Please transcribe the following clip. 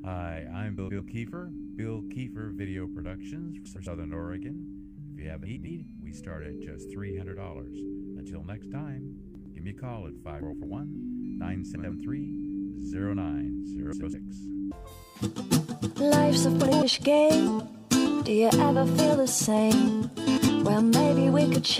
Hi, I'm Bill Kiefer, Bill Kiefer Video Productions for Southern Oregon. If you have a need, we start at just $300. Until next time, give me a call at 541 973 0906. Life's a foolish game do you ever feel the same? Well, maybe we could